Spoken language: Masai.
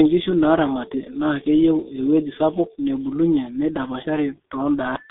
inkishu naaramati naa keiyieu ewoji sapuk nebulunyie neidapashari too indaat